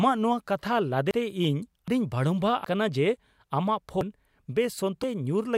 ᱟᱢᱟᱜ ᱱᱚᱶᱟ ᱠᱟᱛᱷᱟ ᱞᱟᱫᱮ ᱛᱮ ᱤᱧ ᱟᱹᱰᱤᱧ ᱵᱷᱟᱲᱩᱢᱵᱟᱜ ᱟᱠᱟᱱᱟ ᱡᱮ, ᱟᱢᱟᱜ ᱯᱷᱚᱱ ᱵᱮᱥᱚᱱᱛᱚᱨ ᱛᱮ ᱧᱩᱨ